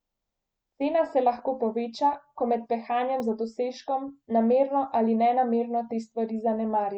Cena se lahko poveča, ko med pehanjem za dosežkom namerno ali nenamerno te stvari zanemarimo.